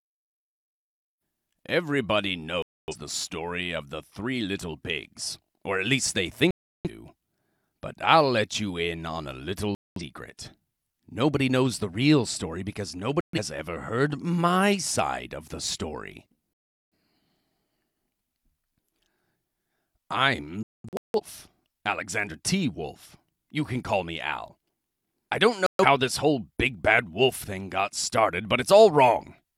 Everybody knows the story of the three little pigs, or at least they think do. But I'll let you in on a little secret. Nobody knows the real story because nobody has ever heard my side of the story. I'm the wolf. Alexander T. Wolf. You can call me Al. I don't know how this whole big bad wolf thing got started, but it's all wrong.